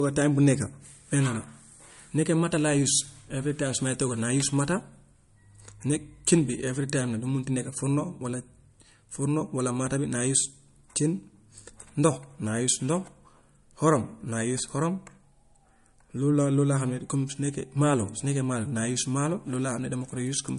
time bu nekka, benna la su nekkee matta laay use every time su may togga naa use matta, mu nekk cin bi every time nu mu mun ti nekk furnó walla furnó walla matta bi naa use cin, ndox naa use ndox, xorom naa use xorom, loolu laa loolu laa xam ne comme su nekkee maalo su nekkee maalo naa use maalo loolu laa xam ne dama ko dee use comme